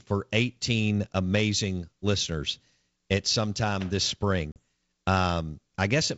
for 18 amazing listeners at some time this spring. Um, I guess at